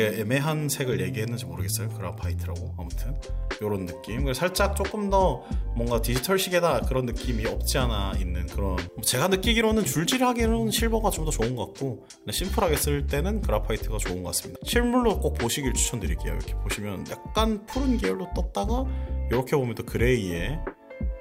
애매한 색을 얘기했는지 모르겠어요. 그라파이트라고 아무튼 이런 느낌. 살짝 조금 더 뭔가 디지털식에다 그런 느낌이 없지 않아 있는 그런 제가 느끼기로는 줄질하기로는 실버가 좀 더 좋은 것 같고 심플하게 쓸 때는 그라파이트가 좋은 것 같습니다. 실물로 꼭 보시길 추천드릴게요. 이렇게 보시면 약간 푸른 계열로 떴다가 이렇게 보면 또 그레이에